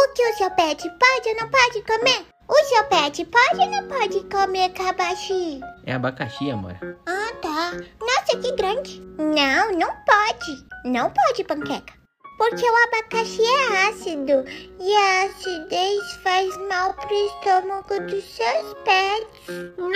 O que o seu pet pode ou não pode comer? O seu pet pode ou não pode comer abacaxi? É abacaxi, amor. Ah, tá. Nossa, que grande. Não, não pode. Não pode, panqueca. Porque o abacaxi é ácido e a acidez faz mal pro estômago dos seus pets.